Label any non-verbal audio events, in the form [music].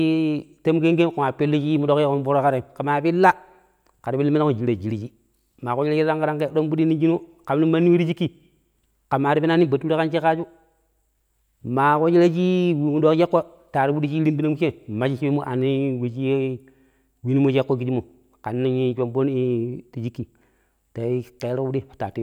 warii ii tamƙenƙen ƙen wa pillu we shi muɗoƙshi yiƙon foroo ƙa tem, ƙema pilla chiɗammi menom jiraa-jirshi, ma ƙushira shi ta tangƙenɗuron pidi nog shinu ƙaam mandi we ti shiƙƙii ƙamma a ta penanim Bature ƙan chiƙashu ma ƙushira shii wemmishe sheƙƙo ta waru piɗi shii rimbinan wecche masshi sha pemo a ni we shi sheƙƙo kisshimmo, ƙam nii shomboni ii ti shiƙƙii [unintelligible] ta ƙero piɗi ta wattu